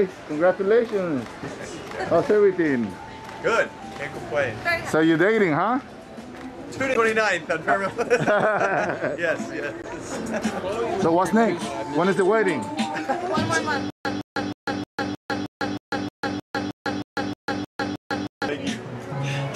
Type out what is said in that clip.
Congratulations. How's everything? Good. Can't complain. So you're dating, huh? Tune 29th on Paramount. yes, yes. so what's next? When is the wedding? One more month. Thank you.